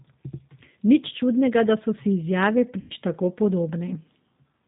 Nič čudnega, da so si izjave prič tako podobne.